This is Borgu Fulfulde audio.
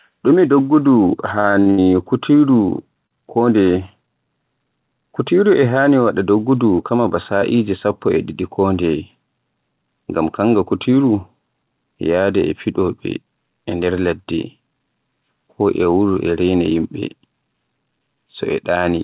Noy gulob lamtarki huwaata, gulob lamtarki e huwa to lamtarki wataama, nden wayaaji ɓaleji e bodeji e kawti e golob e nden makunniwa e hawti, hite waray.